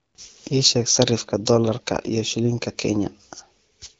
ii sheeg sarifka dollarka iyo shilinka kenya